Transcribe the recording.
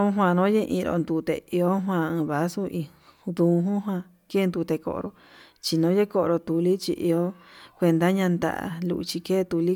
njuanru ndiyudute iho vasu iin ndujujan, yendute konró chiyunre konro tuche chi iho kuenta uyanda luchi keturi,